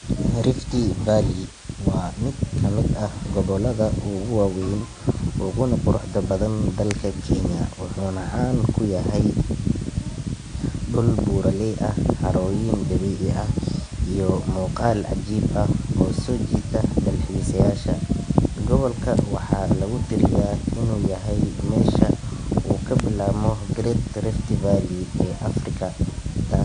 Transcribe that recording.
Rift Valley waa mid ka mid ah gobollada ugu waaweyn uguna quruxda badan dalka Kenya, wuxuuna caan ku yahay dhul buuraley ah, harooyin dabiici ah, iyo muuqaal cajiib ah oo soo jiita dalxiisayaasha. Gobolka waxaa lagu tiriyaa inuu yahay meesha uu ka bilaabmo Great Rift Valley ee Afrika,